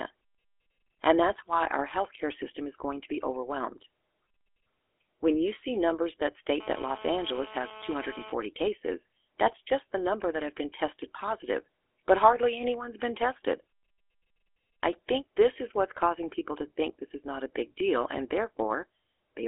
And that's why our healthcare system is going to be overwhelmed. When you see numbers that state that Los Angeles has 240 cases, that's just the number that have been tested positive, but hardly anyone's been tested. I think this is what's causing people to think this is not a big deal, and therefore, they